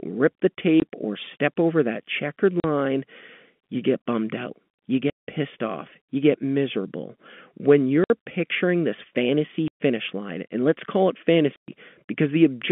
rip the tape or step over that checkered line, you get bummed out. You get pissed off. You get miserable. When you're picturing this fantasy finish line, and let's call it fantasy because the